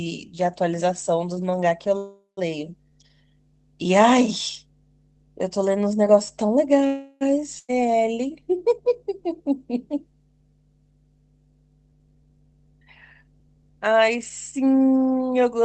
de atualização dos mangá que eu leio. E ai, eu tô lendo uns negócios tão legais BL. Ai, sim, eu